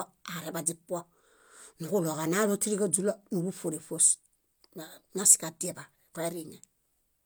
areḃaźipuo. Nuġuɭoġanaalo tíriġaźulanuḃuṗoreṗos. Naġadieḃa, koeriŋe.